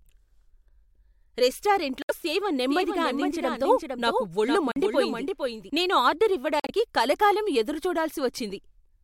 రెస్టారెంట్లో సేవ నెమ్మదిగా అందించడంతో నాకు వొళ్ళు మండిపోయింది! నేను ఆర్డర్ ఇవ్వడానికి కలకాలం ఎదురుచూడాల్సి వచ్చింది.